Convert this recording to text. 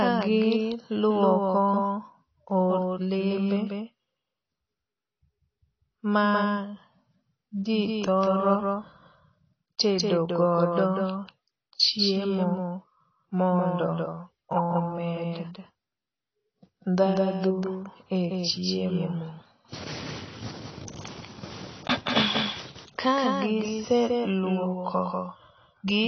ka giluoko olembe ma ji thoro tedogodo chiemo mondo omed dhadho e chiemo. Kagiseluoko